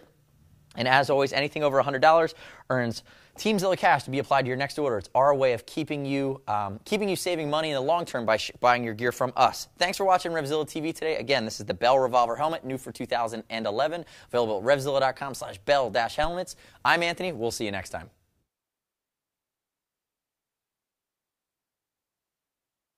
And as always, anything over $100 earns Teamzilla Cash to be applied to your next order. It's our way of keeping you, um, keeping you saving money in the long term by buying your gear from us. Thanks for watching Revzilla TV today. Again, this is the Bell Revolver helmet, new for 2011, available at revzilla.com slash bell-helmets. I'm Anthony. We'll see you next time.